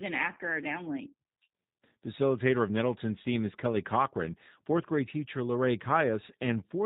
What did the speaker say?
after our downlink Facilitator of Nettleton STEAM is Kelly Cochran, fourth grade teacher Lorraine Caius, and fourth